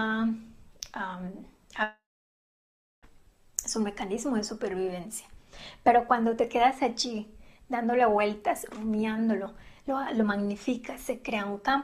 a, Es un mecanismo de supervivencia. Pero cuando te quedas allí dándole vueltas, rumiándolo, lo, lo magnifica, se crea un